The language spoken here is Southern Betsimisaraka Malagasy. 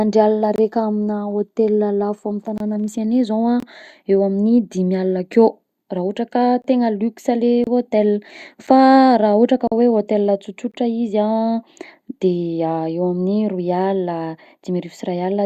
mandry alina raika aminà hotel lafo amy tagnana misy agnay zao an ero amin'ny dimy alina akeo, raha ohatra ka tena lux le hotel, fa raha ohatra ka hoe hotel tsotsotra le izy, eo amin'ny roy alina, dimy arivo sy ray alina,